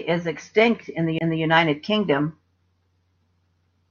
is extinct in the United Kingdom.